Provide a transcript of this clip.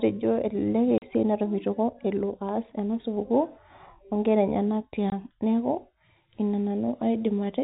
patejo elelek aa esiai natomitioko elo aas ena supukuu, o inkera enyena tiang', neaku ina nanu aidim atejo